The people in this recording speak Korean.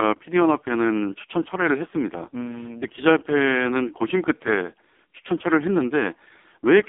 피디연합회는 추천 철회를 했습니다. 음. 근데 기자협회는 고심 끝에 추천 철회를 했는데 왜